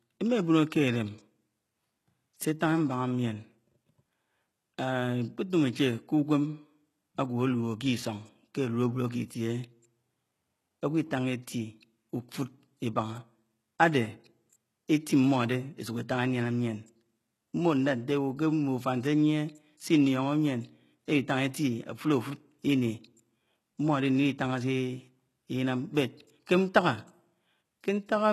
émabo̱no̱ kẽ élem setán ébaha ḿien. ek̃petum éche k̃e úgwem̃, ágwo áluhó ḱe ísong ḱe álo̱lo̱bód áki Itiéhé, ágwo Itanhá étti àfud Ibáhá áde eti ḿmode ésuk étan éliańa m̃men, mwo̱ho̱ nĺad ńte áwo̱ ke ḿmo̱ úfán śe ńyie Sé inio̱ho̱ m̃ien élitán éti áfud áfúd, iní mmod̄e áliw̄i Eanh́a sé ińam. nam ké ntak